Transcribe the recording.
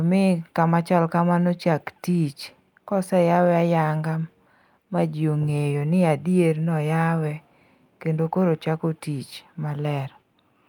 omi kama chal kamano chak tich koseyawe ayanga ma ji ong'eyo ni adier noyawe kendo koro ochako tich maler,